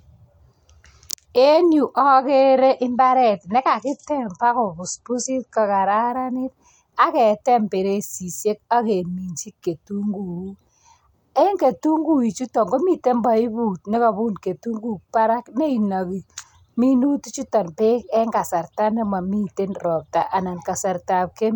En yu agere imbaret nekakiteem bakobusbusiit, kokararanit. Ak ketem bereisisiek, ak keminyi ketung'uik. En ketung'uichuton, komiten paiput, nekomut ketung'uuk barak neinokii minutik chuton berk en kasarts nemomiten roots anan kasartab